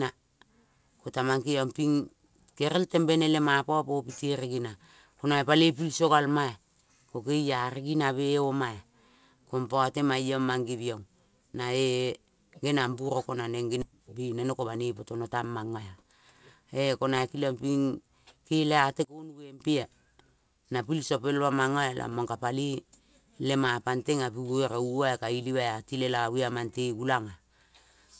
ko ta mang keng iong ping gerel tembeme le ma po piti rigina, ko na i paloi pilso gal ma-ea ko keia nina re oma ea ko mpo tema iong iong mange voing, na-ee ngenang vuroko na neng nge vene no ko vanoi poto no tang mongo ea, na pilso pel va mongo ea lamong ka palei lema pang teng nga pi vuere uo ea ka iliva ea tang nga lelavu ea mang te gulang ea,